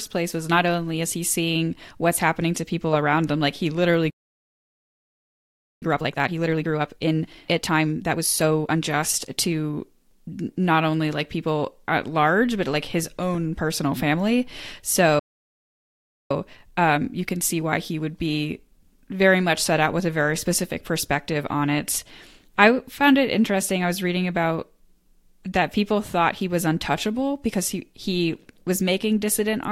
place was not only is he seeing what's happening to people around them, like, he literally grew up like that. He literally grew up in a time that was so unjust to not only like people at large, but like his own personal family. So um, you can see why he would be very much set out with a very specific perspective on it. I found it interesting. I was reading about that people thought he was untouchable because he he was making dissident